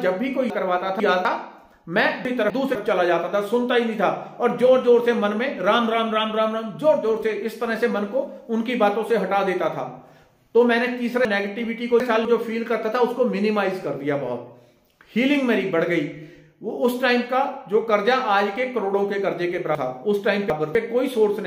जब भी कोई याद करवाता था मैं दूसरी तरफ चला जाता था सुनता ही नहीं था और जोर जोर से मन में राम राम राम राम राम जोर जोर से इस तरह से मन को उनकी बातों से हटा देता था तो मैंने तीसरे साल नेगेटिविटी को जो फील करता था उसको मिनिमाइज कर दिया बहुत हीलिंग मेरी बढ़ गई वो उस टाइम का जो कर्जा आज के करोड़ों के कर्जे के बराबर था उस टाइम पे कोई सोर्स